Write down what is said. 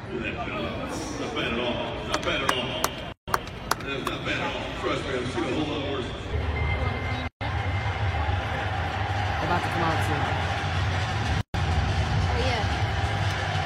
cute. That fella not bad at all. Not bad at all. That is not bad at all. Trust me, I've seen a whole lot worse. About to come out soon. Oh yeah.